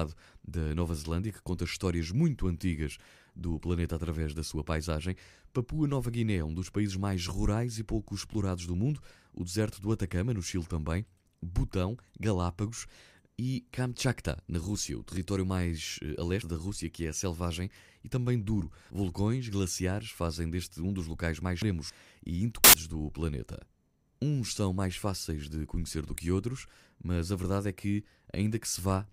da Nova Zelândia, que conta histórias muito antigas do planeta através da sua paisagem, Papua Nova Guiné é um dos países mais rurais e pouco explorados do mundo, o deserto do Atacama, no Chile também, Butão, Galápagos e Kamchatka, na Rússia, o território mais eh, da Rússia, que é selvagem e também duro. Vulcões, glaciares fazem deste um dos locais mais e intocados do planeta. Uns são mais fáceis de conhecer do que outros, mas a verdade é que, ainda que se vá,